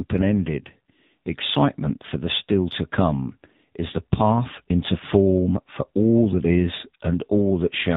open ended, excitement for the still to come is the path into form for all that is and all that shall